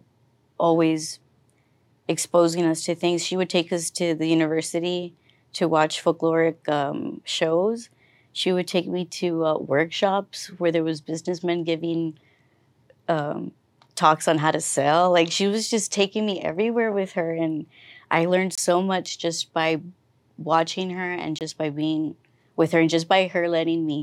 always exposing us to things. She would take us to the university to watch folkloric um, shows. She would take me to uh, workshops where there was businessmen giving um, talks on how to sell. Like she was just taking me everywhere with her, and I learned so much just by watching her and just by being with her and just by her letting me.